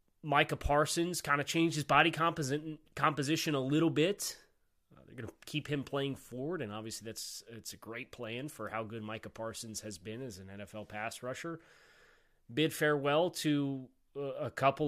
Micah Parsons kind of changed his body composition a little bit. Uh, they're going to keep him playing forward, and obviously that's it's a great plan for how good Micah Parsons has been as an NFL pass rusher. Bid farewell to a couple